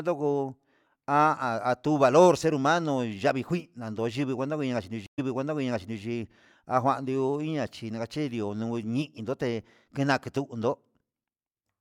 noko an anduva'a volor ser humano yavii nguin, andon yinguo kuenta nguiña ayuyi anguandi'ó, oinia xhiachi nguiñi ndote tena ketuu ndo'o.